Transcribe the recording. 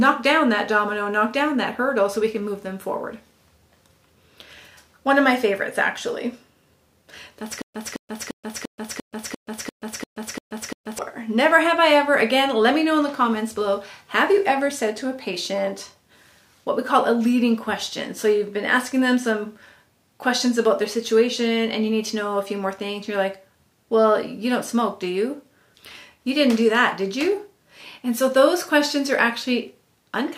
knock down that domino, knock down that hurdle so we can move them forward. One of my favorites, actually. That's because four, never have I ever, again, let me know in the comments below, have you ever said to a patient what we call a leading question? So you've been asking them some questions about their situation and you need to know a few more things. You're like, well, you don't smoke, do you? You didn't do that, did you? And so those questions are actually